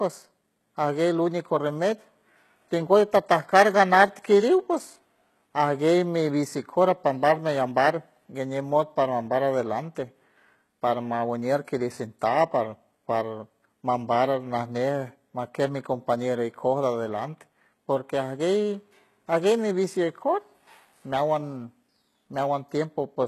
ajguey el único remedio tingüey tajta kar ganar kiriw pues ajguey mi bici cor ajpambar mellambar ngueñe mod pambar adelante, parma wiñer kede sentad par- par mambar najñe makej mi compañero ikojts adelante porque ajguey ajguey mi bici cor meawan meawan tiempo ps